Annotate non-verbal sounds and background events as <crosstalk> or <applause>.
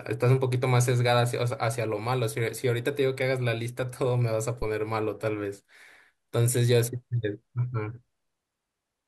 estás un poquito más sesgada hacia, o sea, hacia lo malo. Si, si ahorita te digo que hagas la lista, <laughs> todo me vas a poner malo, tal vez. Entonces yo así... Ajá.